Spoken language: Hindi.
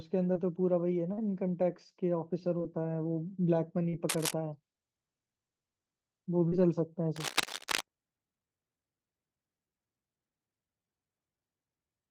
उसके अंदर तो पूरा वही है ना इनकम टैक्स के ऑफिसर होता है वो ब्लैक मनी पकड़ता है वो भी चल सकते हैं सब